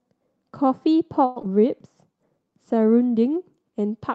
coffee pork ribs serunding and